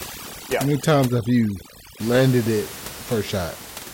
Yeah. How many times have you landed it first shot?